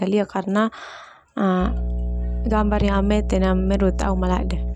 Italia karna gambar au mete na menurut au malada.